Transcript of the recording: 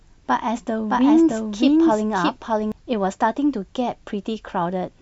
but as the wins keep piling up IT was starting to get pretty crowded